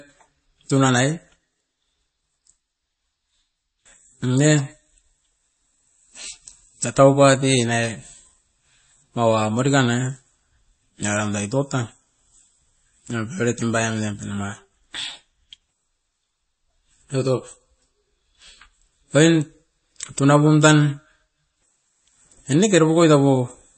tunan ai mm ne tatau bati ne, owa murikan ai niaram dae totap niam era taim baiam nen punama. Tutop, oin tunapum tan eniot kere pokoi taupo